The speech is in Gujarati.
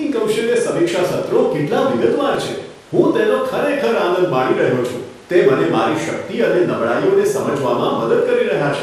કૌશલ્ય સમીક્ષા સત્રો કેટલા વિગતવાર છે! હું તેનો ખરેખર આનંદ માણી રહ્યો છું, તે મને મારી શક્તિ અને નબળાઈઓને સમજવામાં મદદ કરી રહ્યા છે.